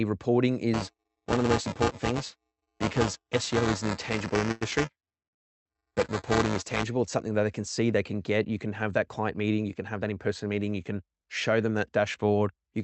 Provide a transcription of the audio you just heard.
reporting is one of the most important things because SEO is an intangible industry, but reporting is tangible. It's something that they can see, they can get. You can have that client meeting, you can have that in person meeting, you can show them that dashboard, you